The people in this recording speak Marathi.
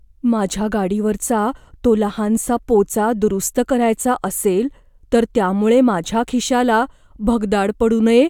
माझ्या गाडीवरचा तो लहानसा पोचा दुरुस्त करायचा असेल तर त्यामुळे माझ्या खिशाला भगदाड पडू नये